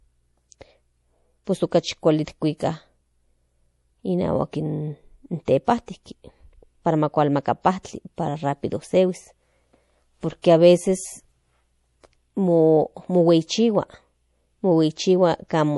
pues okachi kuali kuika inahual in tepajtiktin ´para hualmaka pajtli para rápido sehuis por que aveces mo huei chihua kan